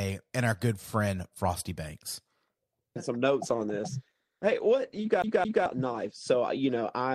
and our good friend Frosty Banks. Some notes on this. Hey, what you guys about knives. So, you know, I'm